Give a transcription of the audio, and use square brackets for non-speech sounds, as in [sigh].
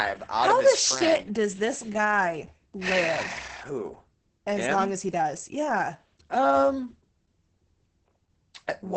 out How of his friend. How the shit does this guy live? [sighs] Who? As Him? long as he does, yeah. Um.